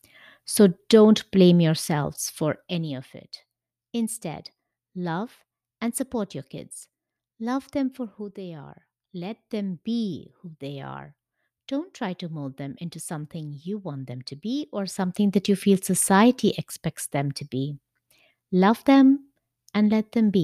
So don't blame yourselves for any of it. Instead, love and support your kids. Love them for who they are. Let them be who they are. Don't try to mold them into something you want them to be or something that you feel society expects them to be. Love them and let them be.